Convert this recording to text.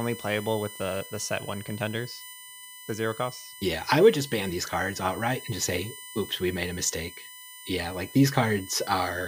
only playable with the the set one contenders, the zero costs. Yeah, I would just ban these cards outright and just say, "Oops, we made a mistake." Yeah, like these cards are,